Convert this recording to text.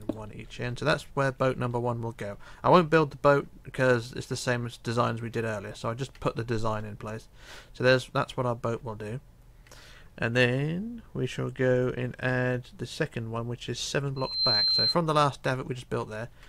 1 at each end so that's where boat number 1 will go I won't build the boat because it's the same as designs we did earlier so I just put the design in place so there's that's what our boat will do and then we shall go and add the second one which is 7 blocks back so from the last davit we just built there